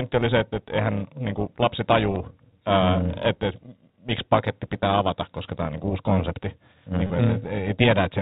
pointti oli se, että, että eihän kuin niinku lapsi tajuu, hmm. että, että miksi paketti pitää avata, koska tämä on kuin niinku uusi konsepti, mm. kuin, niinku, että, hmm. että ei tiedä, että siellä